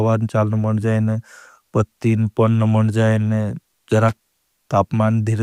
हवान चाल न मन जायें, पत्तीन पन न मन जायें, जराक ताप मां